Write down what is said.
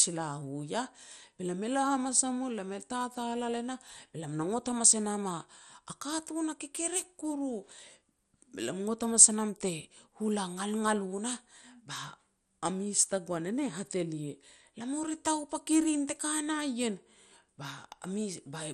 sila u iah. Be lam e la hamas a mul, lam i tatal al e nah, be lam na ngot hamas e nam a katun a kekerek kuru. Be lam e ngot hamas e nam te hula ngalngal u nah, ba a mes tagoan e nah hat e lia, "Lamu re taup a kirin te ka na ien", ba mes,